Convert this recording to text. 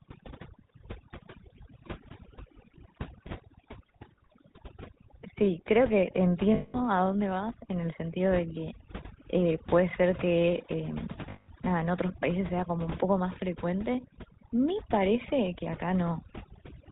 Sí, creo que entiendo a dónde vas en el sentido de que eh, puede ser que em, nada, en otros países sea como un poco más frecuente. Me parece que acá no.